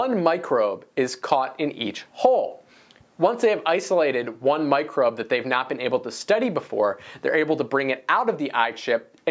microbe is caught in each hole. Once they have isolated one microbe that they've not been able to study before, they're able to bring it out of the iChip